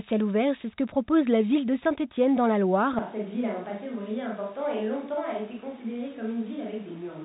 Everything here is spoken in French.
ciel ouvert, c'est ce que propose la ville de Saint-Étienne dans la Loire. Cette ville a un passé ouvrier important et longtemps a été considérée comme une ville avec des murs